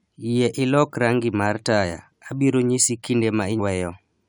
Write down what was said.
Yie ilok rangi mar taya, abiro nyisi kinde ma weyo